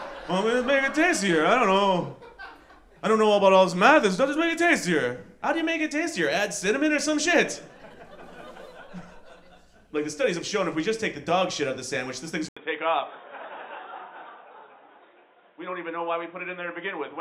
Well, let's make it tastier. I don't know. I don't know about all this math Let's Just make it tastier. How do you make it tastier? Add cinnamon or some shit? like the studies have shown, if we just take the dog shit out of the sandwich, this thing's gonna take off. We don't even know why we put it in there to begin with.